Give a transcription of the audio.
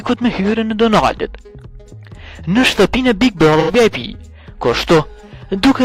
publikut me hyre në Donaldit Në shtëpin e Big Brother VIP Kështu duke